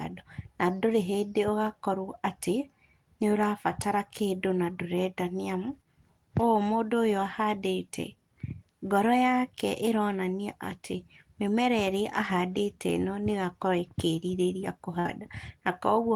ngũhanda- na ndũrĩ hĩndĩ ũgakorwo atĩ nĩ ũrabatara kĩndũ, na ndũrenda. Nĩ amu ũũ mũndũ ũyũ ahandĩte, ngoro yake ĩroonania atĩ, mĩmera ĩrĩa ahandĩte ĩno nĩ yo yakorwo ĩkĩĩrirĩria kũhanda, na kwoguo